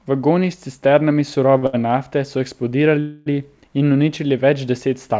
Vagoni s cisternami surove nafte so eksplodirali in uničili več deset